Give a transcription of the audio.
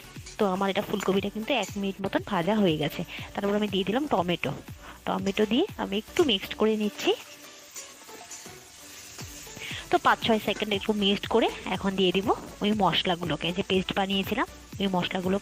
তো আমার এটা ফুলকপিটা কিন্তু এক মিনিট মতন ভাজা হয়ে গেছে তারপর আমি দিয়ে দিলাম টমেটো টমেটো দিয়ে আমি একটু মিক্সড করে নিচ্ছি তো পাঁচ ছয় সেকেন্ড একটু মিক্সড করে এখন দিয়ে দিব ওই মশলাগুলোকে যে পেস্ট বানিয়েছিলাম ওই মশলাগুলোকে